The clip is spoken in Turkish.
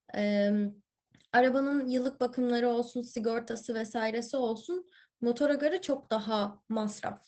Ee, arabanın yıllık bakımları olsun, sigortası vesairesi olsun motora göre çok daha masraflı.